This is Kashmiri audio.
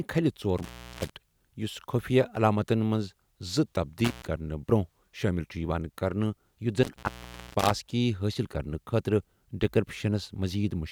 كھلہِ ژورمُت یُس خفیہ علامتن منز زٕ تبدیٖل کرنہٕ برٛونٛہہ شٲمِل چُھ یِوان کرنہٕ یُتھ زَن پاس كی حٲصِل کرنہٕ خٲطرٕ ڈِکِرٛپشنس مٔزید